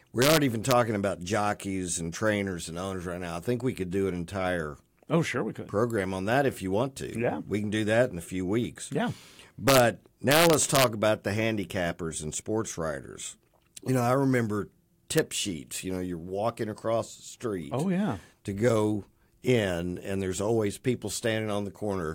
we aren't even talking about jockeys and trainers and owners right now. I think we could do an entire oh sure we could program on that if you want to. Yeah, we can do that in a few weeks. Yeah, but now let's talk about the handicappers and sports writers. You know, I remember tip sheets. You know, you're walking across the street. Oh yeah, to go in and there's always people standing on the corner